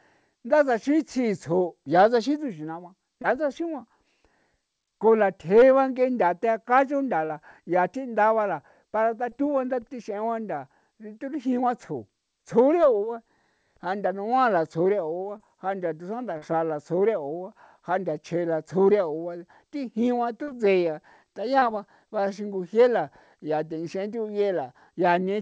nthatsi tsjo yaa ku lathee ba nguea ntha tea kachu ndala yaa ti ndala ba para datu'an nda tixeuantha tirijiua tsjo tsjo rioua ja ndanu a la tsjo rioua ja ndaxra la ja' tsjo rioua ndach'ee la tsurioe ba ti jio'on thutsen ian ta ya ba para xingu jie la yaa neche'e ba jie la ya